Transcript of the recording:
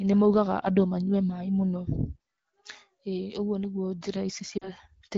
nĩmaũgaga andũ manyũe maĩ mũno ũgũo nĩgũo njĩra icĩ cia